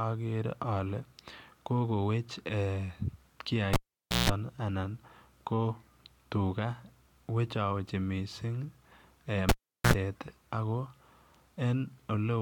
agere ale kokoweech kiagiin initoon ana ko tugaah wechawechii missing makatet ago en ole